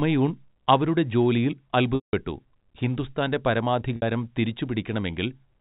ഹുമയൂൺ അവരുടെ ജോലിയിൽ അത്ഭുതപ്പെട്ടു, ഹിന്ദുസ്ഥാന്റെ പരമാധികാരം തിരിച്ചുപിടിക്കണമെങ്കിൽ